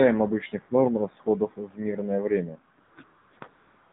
обычных норм расходов в мирное время.